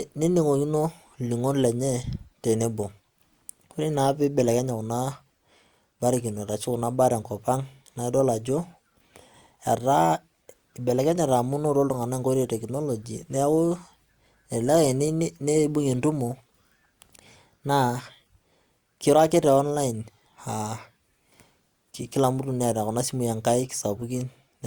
nening'okino ilning'ot lenyee tenebo. Ore naa peibelekenya kunaa imbarikinot ashu kuna imbaraa tenkopang naaku idol ajo etaa eibelekenyata amu etaa ore teknoloji naaku ene ake eibung'ie entumo, naa keiro ake te online aakila mtu neeta kuna simui enkaik sapukin,